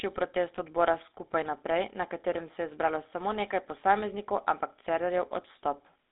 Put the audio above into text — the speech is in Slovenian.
protest odbora Skupaj naprej, na katerem se je zbralo samo nekaj posameznikov, ampak Cerarjev odstop.